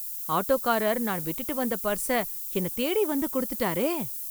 ஆட்டோக்காரர் நான் விட்டுட்டுவந்த பர்ஸ்ஸ என்னை தேடி வந்து கொடுத்துட்டாரே!